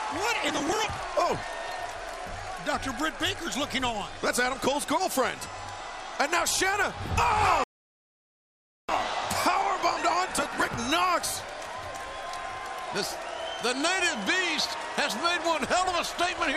What in the world? Oh! Dr. Britt Baker's looking on. That's Adam Cole's girlfriend. And now Shanna. Oh! to Rick Knox. This, the native beast has made one hell of a statement here